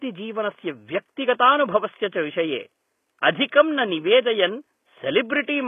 वृत्तिजीवनस्य व्यक्तिगतानुभवस्य च विषये अधिकं न निवेदयन् सेलेब्रिटि